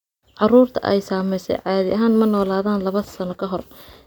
Carruurta ay saamaysay caadi ahaan ma noolaadaan laba sano ka hor.